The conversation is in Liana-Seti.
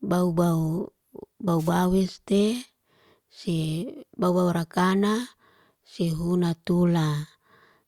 bau bau bau bau isteh, si bau bau rakana si huan tulaa.